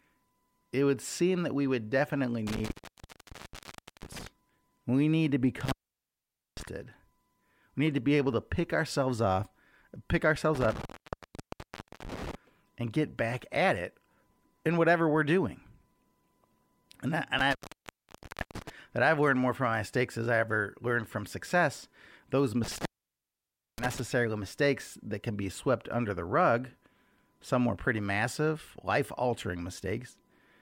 it would seem that we would definitely We need to become tested. We need to be able to pick ourselves off, pick ourselves and get back at it in whatever we're doing. And I, and that I've learned more from my mistakes as I ever learned from success. Those necessarily mistakes that can be swept under the rug. Some were pretty massive, life altering mistakes.